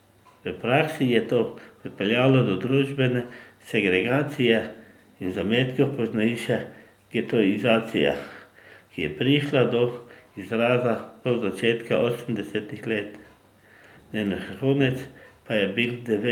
V praksi je to pripeljalo do družbene segregacije in zametkov poznejše getoizacije, ki je prišla do izraza do začetka osemdesetih let, njen vrhunec pa je bil v